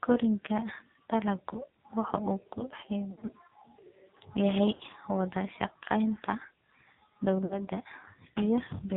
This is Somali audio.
Koriinka dalaggu waxa uu ku xidhan yahay wada shaqaynta dawladda iyo